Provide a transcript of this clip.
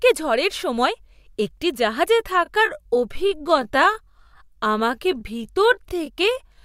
ঝড়ের সময় একটি জাহাজে থাকার অভিজ্ঞতা আমাকে ভিতর থেকে